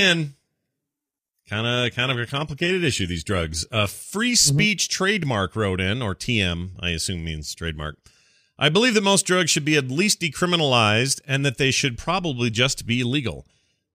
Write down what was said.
again, kind of kind of a complicated issue. These drugs. Uh, free mm-hmm. speech mm-hmm. trademark wrote in or TM, I assume means trademark. I believe that most drugs should be at least decriminalized and that they should probably just be legal.